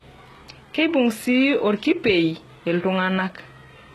Keibung' sii olkipei iltung'anak.